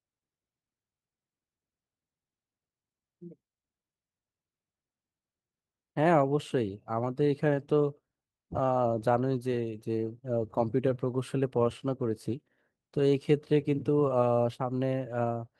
হ্যাঁ অবশ্যই আমাদের এখানে তো আহ জানোই যে যে কম্পিউটার প্রকৌশলে পড়াশোনা করেছি তো এই ক্ষেত্রে কিন্তু আহ, সামনে আহ,